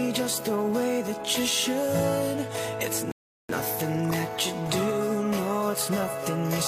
just the way that you should It's nothing that you do, no it's nothing you